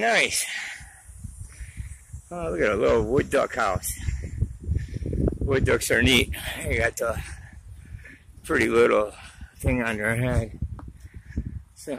nice. Oh, look at a little wood duck house. Wood ducks are neat. They got the pretty little thing on their head. So